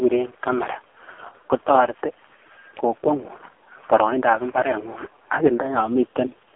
kikuren camera kotoreti kokwengun boroindap imbaret ng'ung' aki ndayo miten